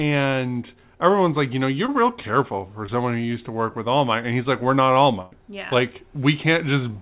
and everyone's like, you know, you're real careful for someone who used to work with All Might, and he's like, we're not All Might. Yeah, like we can't just